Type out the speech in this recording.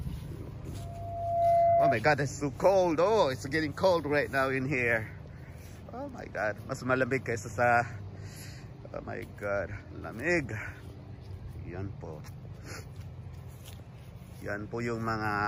oh my god it's so cold oh it's getting cold right now in here oh my god mas malamig kaysa sa oh my god lamig yan po yan po yung mga